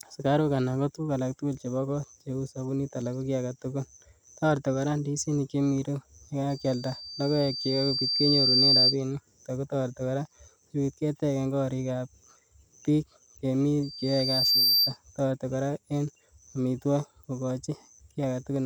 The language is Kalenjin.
sukaruk anan ko tuguk alaktugul chebo kot cheu sobunit alaa koki agetugul, toreti koraa ndisinik chemi ireyu yekakialda logoekchi ak kobit kenyorunen rabinik akotoreti koraa sikobit ketegen korikab bik chemi chayoe kasiniton toreti koraa en omitwogik kokochi kii agetugul